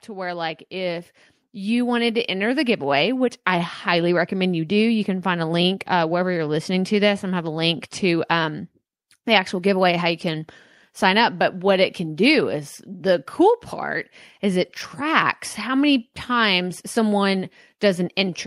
to where like if you wanted to enter the giveaway, which I highly recommend you do. You can find a link uh, wherever you're listening to this. I'm gonna have a link to um, the actual giveaway, how you can sign up. But what it can do is the cool part is it tracks how many times someone does an entry,